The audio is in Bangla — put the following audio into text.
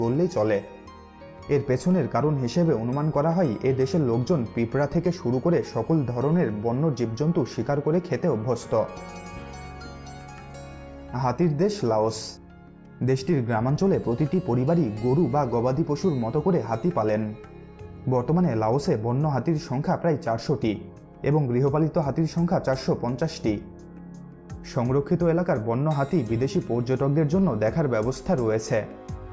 বললেই চলে এর পেছনের কারণ হিসেবে অনুমান করা হয় এ দেশের লোকজন পিঁপড়া থেকে শুরু করে সকল ধরনের বন্য জীবজন্তু শিকার করে খেতে অভ্যস্ত হাতির দেশ লাওস দেশটির গ্রামাঞ্চলে প্রতিটি পরিবারই গরু বা গবাদি পশুর মতো করে হাতি পালেন বর্তমানে লাওসে বন্য হাতির সংখ্যা প্রায় চারশোটি এবং গৃহপালিত হাতির সংখ্যা চারশো পঞ্চাশটি সংরক্ষিত এলাকার বন্য হাতি বিদেশি পর্যটকদের জন্য দেখার ব্যবস্থা রয়েছে